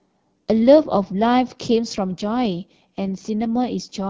a love of life comes from joy and cinema is